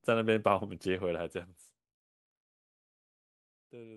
在那边把我们接回来这样子。对对